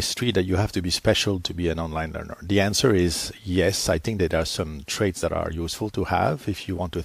mystery that you have to be special to be an online learner. The answer is yes. I think that there are some traits that are useful to have if you want to